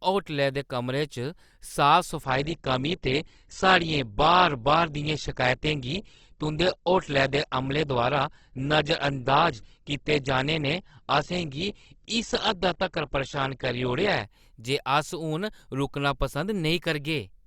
होटलै दे कमरे च साफ-सफाई दी कमी ते साढ़ियें बार-बार दियें शिकायतें गी तुंʼदे होटलै दे अमले द्वारा नजरअंदाज कीते जाने ने असें गी इस हद्दा तक्कर परेशान करी ओड़ेआ ऐ जे अस हून रुकना पसंद नेईं करगे।